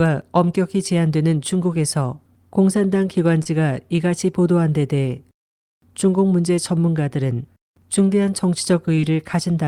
엄격히 제한되는 중국에서 공산당 기관지가 이같이 보도한 데 대해 중국 문제 전문가들은 중대한 정치적 의의를 가진다며